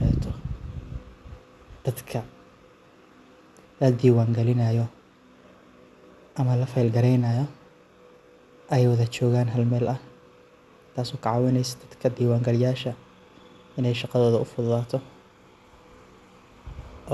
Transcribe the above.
horeto dadka ladiwan galinayo ama lafilegareynayo ey wadajogan hal mel ah taso kacawineyso dadka diwan galiya yasha ah iney shaqadoda ufududato